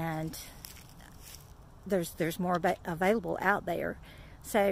and there's there's more available out there. So